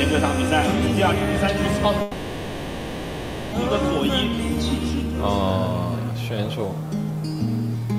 天这场比赛，第二局第三局操作的左翼。呃，选手